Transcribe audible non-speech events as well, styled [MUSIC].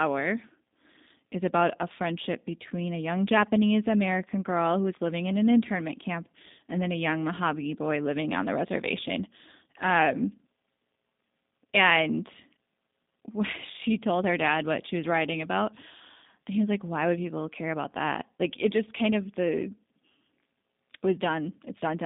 Flower is about a friendship between a young Japanese American girl who is living in an internment camp and then a young Mojave boy living on the reservation. Um, and [LAUGHS] she told her dad what she was writing about. And he was like, why would people care about that? Like, it just kind of the, was done. It's done to